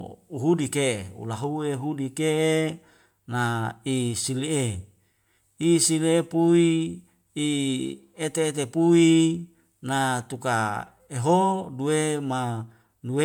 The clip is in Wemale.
hudi ke ulahuwe hudi ke na'i sile'e isile'e pui i ete ete pui na tuka eho duwe ma nuwele